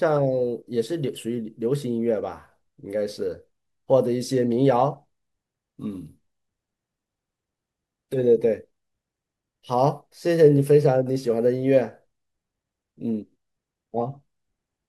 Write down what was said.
像也是流属于流行音乐吧，应该是或者一些民谣。嗯，对对对，好，谢谢你分享你喜欢的音乐。嗯，好，